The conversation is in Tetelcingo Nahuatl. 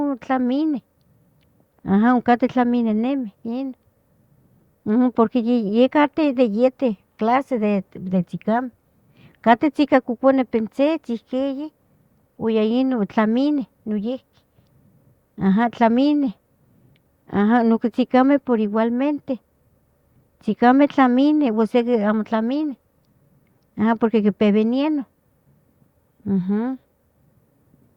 tlaminah aja cateh tlaminenemeh porque cateh de yente clase de tzicameh. Cateh tzicacoconeh peltzetzeh iquiyih uo ya inon tlaminah, aja, tlamineh, aja noyiuqui tzicameh por igualmente, tzicameh tlamineh ocsiqueh amo tlamineh porque aquipeyah vienenoh, ajam.